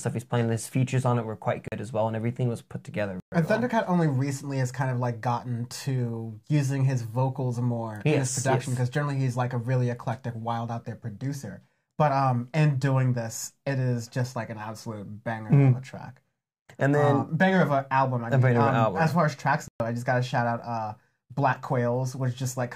stuff he's playing. His features on it were quite good as well, and everything was put together And well. Thundercat only recently has kind of like gotten to using his vocals more yes, in his production because yes. generally he's like a really eclectic, wild out there producer. But um, in doing this, it is just like an absolute banger mm. of mm-hmm. a track. And then um, banger of an album. I mean, um, album. As far as tracks I just got to shout out uh, Black Qualls was just like